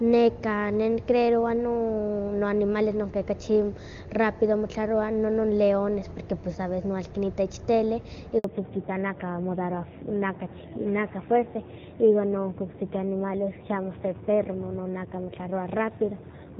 Neka ne nicreerowa no no animales kachi rápido motlarowa nonon leones, porque pues a veces nikwalita itech tele iwa ps kita naka kachi naka naka fuerte, iwa noihkon siki animales xamo se perro no no naka motlalowa rápido,